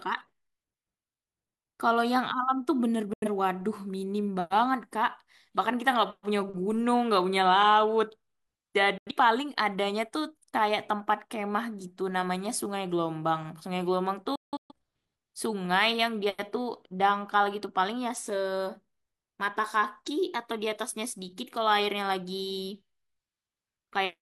Kak, kalau yang alam tuh bener-bener waduh minim banget, Kak. Bahkan kita nggak punya gunung, nggak punya laut. Jadi paling adanya tuh kayak tempat kemah gitu namanya Sungai Gelombang. Sungai Gelombang tuh sungai yang dia tuh dangkal gitu paling ya semata kaki atau di atasnya sedikit kalau airnya lagi kayak